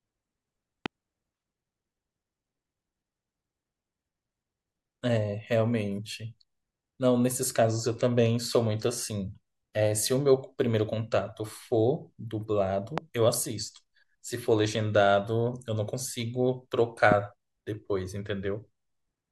É, realmente. Não, nesses casos eu também sou muito assim. É, se o meu primeiro contato for dublado, eu assisto. Se for legendado, eu não consigo trocar depois, entendeu?